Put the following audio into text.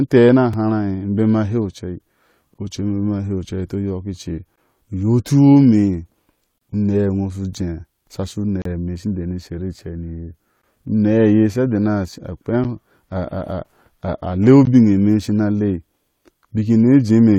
intee ni a hara e im bema a hei u ocei ocu ime imbema a hei o ocɛi oto yɔki ice uyo tikime unɛ iŋo u shiu je asha shiu uneme in shi u je asha shiu unemi in shi deri isher icer niiye une iya a sha dena a kpea anf aaa le u bine imeishina le. ibik inne je me